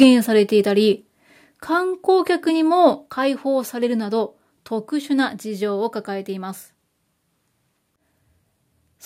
元されていたり観光客にも開放されるなど特殊な事情を抱えています